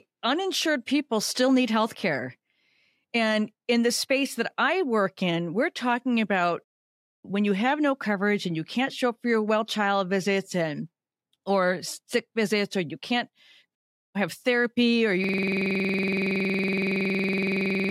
uninsured people still need health care. And in the space that I work in, we're talking about when you have no coverage and you can't show up for your well child visits and or sick visits or you can't have therapy or you